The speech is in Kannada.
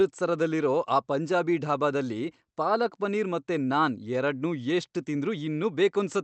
ಅಮೃತ್ಸರದಲ್ಲಿರೋ ಆ ಪಂಜಾಬಿ ಢಾಬಾದಲ್ಲಿ ಪಾಲಕ್ ಪನೀರ್ ಮತ್ತೆ ನಾನ್ ಎರಡ್ನೂ ಎಷ್ಟ್ ತಿಂದ್ರೂ ಇನ್ನೂ ಬೇಕೂನ್ಸತ್ತೆ.